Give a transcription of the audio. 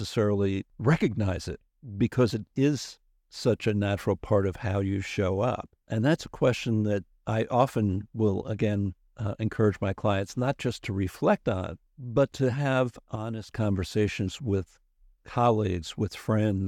necessarily recognize it because it is such a natural part of how you show up. And that's a question that I often will again uh, encourage my clients not just to reflect on, but to have honest conversations with colleagues, with friends,